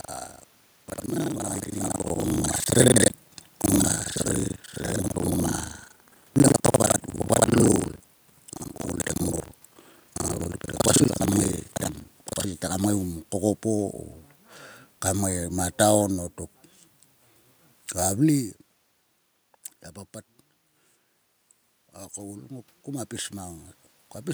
pat mang mang a ngaiting langto ko ngoma strended. Koma sore. sore ngang ngor ko o papat o loul ngam koul ngte kmor. Ngama havai te koa svil kam ngai tam. Koa svil kam ngai mkokopo o kam ngai ma taun o tok. Kua vle gia papat o koul ruk koma pis mang ngar. Koa pis